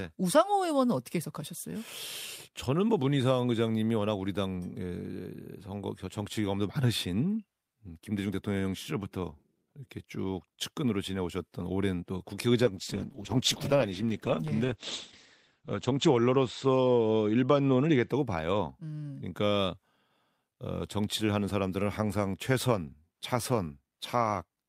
네. 우상호 의원은 어떻게 해석하셨어요? 저는 뭐 문희상 의장님이 워낙 우리 당 선거 정치 경험도 많으신 음, 김대중 대통령 시절부터 이렇게 쭉 측근으로 지내오셨던 오랜 또 국회의장 정치 네. 구단 아니십니까? 예. 근데 어, 정치 원로로서 일반론을 얘기했다고 봐요. 음. 그러니까 어, 정치를 하는 사람들은 항상 최선, 차선, 차악,